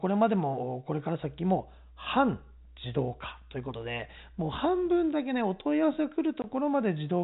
これまでもこれから先も半自動化ということで、もう半分だけね、お問い合わせが来るところまで自動